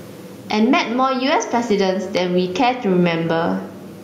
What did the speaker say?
and met more U S presidents than we care to remember